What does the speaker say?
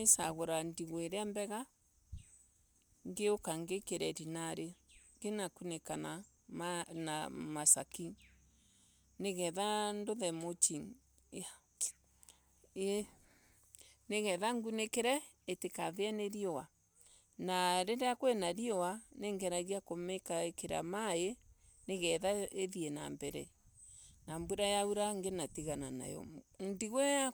ngisagura ndigo iria mbega ngikira irinari. Ngicoka ngikunika na masaki nigetha nduthe mulching nigetha nganikire itikarie ni riua ningeragia kumikira ikira mai nigetha ithie na mbere. ndigu iyo